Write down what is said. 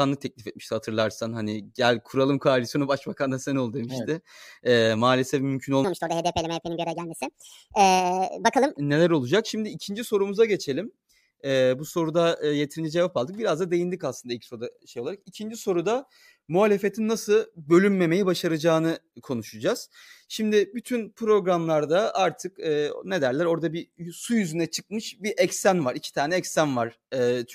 teklif etmişti hatırlarsan. Hani gel kuralım koalisyonu başbakan da sen ol demişti. Evet. E, maalesef mümkün olmamıştı orada HDP ile MHP'nin bir araya gelmesi. Ee, bakalım neler olacak. Şimdi ikinci sorumuza geçelim. Ee, bu soruda e, yeterince cevap aldık. Biraz da değindik aslında ilk soruda şey olarak. İkinci soruda muhalefetin nasıl bölünmemeyi başaracağını konuşacağız. Şimdi bütün programlarda artık e, ne derler orada bir su yüzüne çıkmış bir eksen var. İki tane eksen var e,